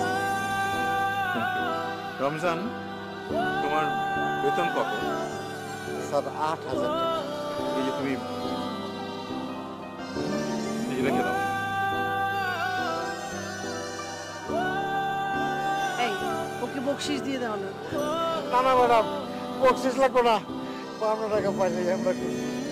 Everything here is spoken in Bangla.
রমজান তোমার বেতন কত স্যার আট হাজার এই যে তুমি লিখে দাও ওকে বকশিস দিয়ে দাও না না ম্যাডাম বকশিস লাগবো না বান্ন টাকা পাইলে আমরা খুশি